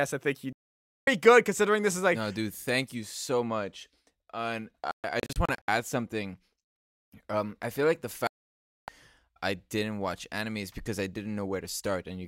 I think you good considering this is like No, dude, thank you so much. Uh, and I I just want to add something. Um I feel like the fact I didn't watch anime is because I didn't know where to start and you